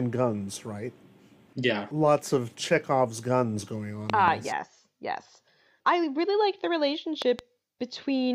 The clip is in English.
guns, right? Yeah. Lots of Chekhov's guns going on. Ah, uh, yes, yes. I really liked the relationship between